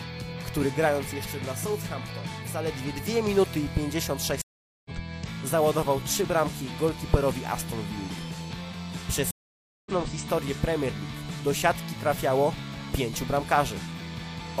który grając jeszcze dla Southampton zaledwie 2 minuty i 56 załadował trzy bramki golkiperowi Aston Villa. Przez historię Premier League do siatki trafiało pięciu bramkarzy.